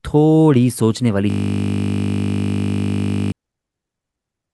थोड़ी सोचने वाली